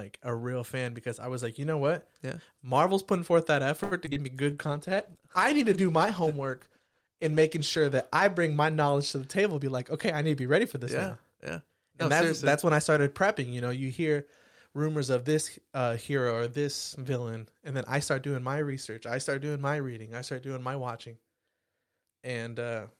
like a real fan because I was like, you know what? Yeah. Marvel's putting forth that effort to give me good content. I need to do my homework in making sure that I bring my knowledge to the table. Be like, okay, I need to be ready for this. Yeah. Now. Yeah. No, and that's that's when I started prepping. You know, you hear rumors of this uh, hero or this villain, and then I start doing my research. I start doing my reading. I start doing my watching, and uh,